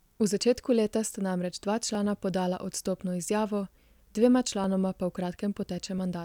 V začetku leta sta namreč dva člana podala odstopno izjavo, dvema članoma pa v kratkem poteče mandat.